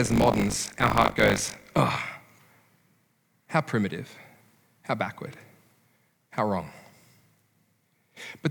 as moderns, our heart goes, ugh, how primitive, how backward, how wrong. But